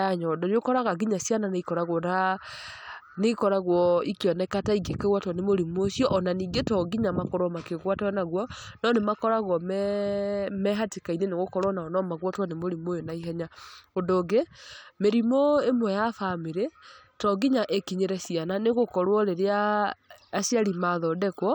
ya nyondo, nĩ ũkoraga nginya ciana nĩ ikoragwo na nĩ ikoragwo ikioneka ta ingĩgwatwo nĩ mũrimũ ũcio. Ona ningĩ to nginya makorwo makĩgwatwo naguo, no nĩ makoragwo me me hatĩka-inĩ nĩ gũkorwo onao no magwatwo nĩ mũrimũ ũyũ naihenya. Ũndũ ũngĩ, mĩrimũ ĩmwe ya bamĩrĩ, to nginya ĩkinyĩre ciana nĩ gũkorwo rĩrĩa aciari mathondekwo,